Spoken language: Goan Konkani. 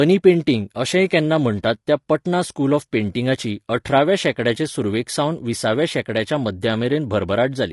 पेंटिंग' अशेंय केन्ना म्हण्टात त्या पटना स्कूल ऑफ पेंटिंगाची, अठराव्या शेंकड्याचे सुरवेकसावन विसाव्या शेंकड्याच्या मध्यामेरेन भरभराट जाली.